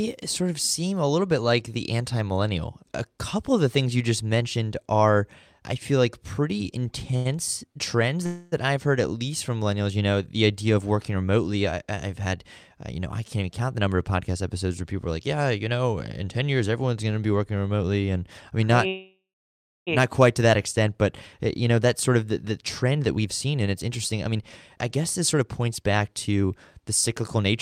sort of seem a little bit like the anti millennial. A couple of the things you just mentioned are I feel like pretty intense trends that I've heard at least from millennials. You know, the idea of working remotely. I, have had, uh, you know, I can't even count the number of podcast episodes where people are like, "Yeah, you know, in ten years everyone's going to be working remotely." And I mean, not not quite to that extent, but uh, you know, that's sort of the the trend that we've seen, and it's interesting. I mean, I guess this sort of points back to the cyclical nature